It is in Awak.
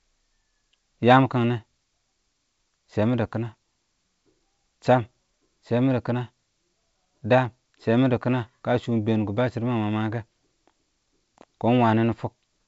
yəəm kɪngnɛ sɛ mɪdɪ kɪnə, chəpp sɛ mɪdɪ kɪnə, dəəmm sɛ mɪdɪ kɪnə kə shʊ ɪng bɛɛn bə shɪdʊ mə məng kɛ, kɔn ɪng wənɪ nɪ fʊk,